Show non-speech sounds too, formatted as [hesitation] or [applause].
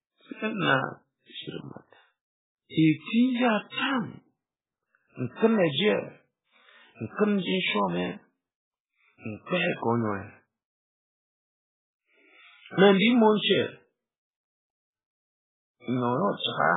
se [hesitation] eti nji ata mm nkún eje nkun nji nshome n̄kpe ka ōnyoe mme ndik monche nno ócha ga